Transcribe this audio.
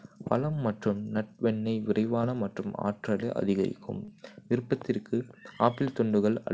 பழம் மற்றும் நட் வெண்ணெய் விரைவான மற்றும் ஆற்றலை அதிகரிக்கும் விருப்பத்திற்கு, ஆப்பிள் துண்டுகள்